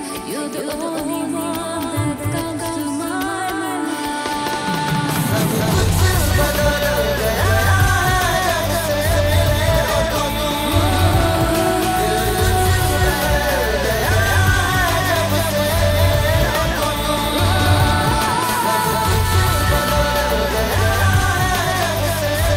You're the only one that comes to my mind. सब कुछ बदल गया